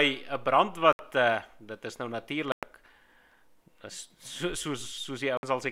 by 'n brand wat uh, dit is nou natuurlik is so so soos die ouens al seker